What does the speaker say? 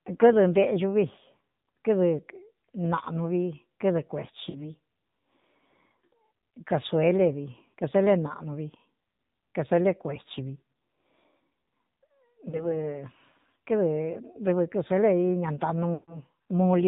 Kɨdɨ nteꞌñuvi kɨdɨ naꞌnu vi kɨdɨɨ kuēchi vi kasuelevi kasoélé naꞌnu vi ka soélé kuechi vi ɨkɨdɨ dɨvɨ kasuele í ña ntaꞌnuu muli